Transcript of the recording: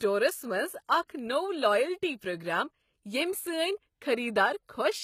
stores منٛز اکھ نوٚو لایلٹی پرٛوگرام ییٚمۍ سٲنۍ خریدار خۄش